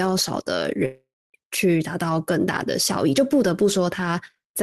较少的人去达到更大的效益，就不得不说，它